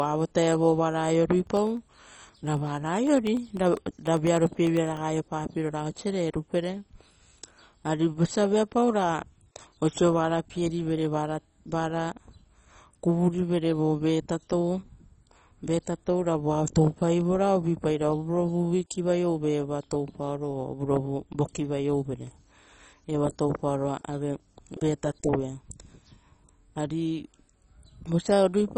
avo taevu vutaoia vara aiouparuipau ra rara aiori. Ra veavopie viraraga aiopapira osare erupere. Ari vosa viopau ra oiso vara pierivere vara, vara kuvurivere. Vo vatato, vetatou, uva toupaivora uvuipai ra oviravaia week toupau vo o ovirovuva kovo vai aure evoa toupaoro ave vetatuia ari vosa uvuipau